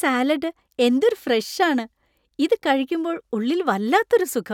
Salad എന്തൊരു fresh ആണ്. ഇത് കഴിക്കുമ്പോൾ ഉള്ളിൽ വല്ലാത്തൊരു സുഖം.